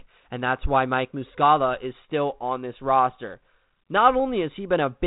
and that's why Mike Muscala is still on this roster. Not only has he been a big